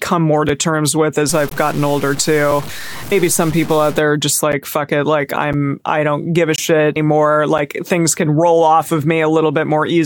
come more to terms with as I've gotten older too maybe some people out there are just like fuck it like i'm i don't give a shit anymore like things can roll off of me a little bit more